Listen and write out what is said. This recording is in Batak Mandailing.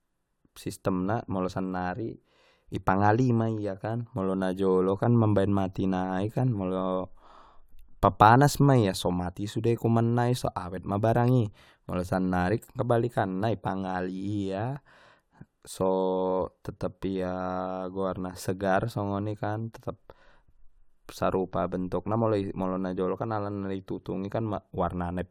Sistem na molo sannari i pangali ma ia kan molo na jolo kan mabaen mati nai kan molo papanas ma ia so mati sude kuman nai so awet ma barang i molo sannari kebalikan na i pangali ia so tetap ia goar na segar songoni kan tetap sarupa bentukna molo-molo na jolokan alana i tutung i kan warna na